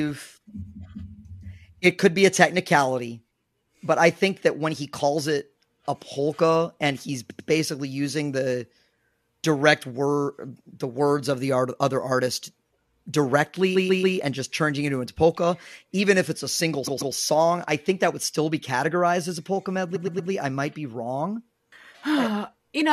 it could be a technicality, but I think that when he calls it a polka and he's basically using the direct word, the words of the art, other artist directly and just changing it into polka, even if it's a single song, I think that would still be categorized as a polka medley. I might be wrong. you